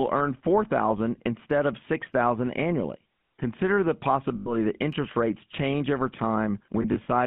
earn 4,000 dollars instead of 6,000 dollars annually. Consider the possibility that interest rates change over time when deciding